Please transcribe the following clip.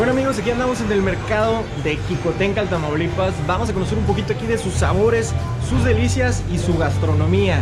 bueno amigos, aquí andamos en el mercado de Jicotencal, Tamaulipas. Vamos a conocer un poquito aquí de sus sabores, sus delicias y su gastronomía.